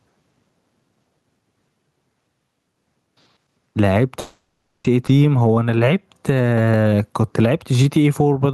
لعبت ايه تختيم هو انا لعبت آه، كنت لعبت جي تي اي 4 برضه